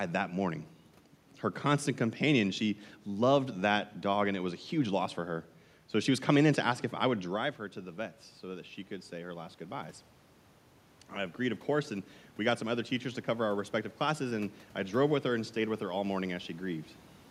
that morning. Her constant companion, she loved that dog and it was a huge loss for her. So she was coming in to ask if I would drive her to the vets so that she could say her last goodbyes have grieved, of course, and we got some other teachers to cover our respective classes, and I drove with her and stayed with her all morning as she grieved